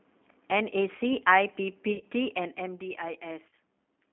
N A C I P P T and M D I S